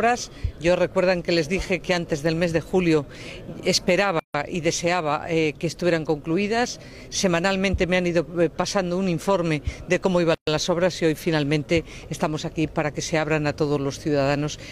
obras, yo recuerdan que les dije que antes del mes de julio esperaba y deseaba eh, que estuvieran concluidas, semanalmente me han ido pasando un informe de cómo iban las obras y hoy finalmente estamos aquí para que se abran a todos los ciudadanos